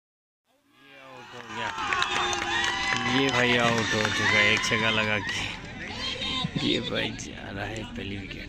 ये आउट हो गया ये भाई आउट हो चुका है एक छक्का लगा के ये भाई जा रहा है पहली विकेट